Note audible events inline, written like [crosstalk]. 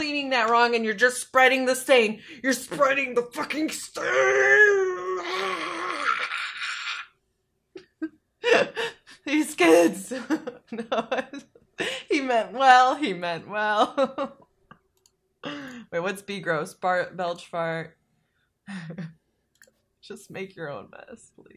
cleaning that wrong and you're just spreading the stain. You're spreading the fucking stain. [laughs] These kids. [laughs] no, [laughs] he meant well. He meant well. Wait, what's be gross? Bart, belch fart. Just make your own mess,